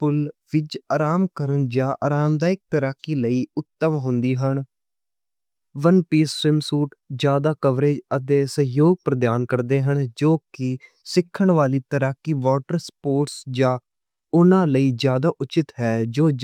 پول وِچ آرام کرن جاں آرام دی تراکی لئی اُتم ہوندی اے۔ ون پیس سوئم سوٹ زیادہ کوریج اتے سپورٹ دِندا اے، جو کہ سُکھدائی والی تراکی، وارٹر سپورٹس جاں اوہناں لئی۔ جو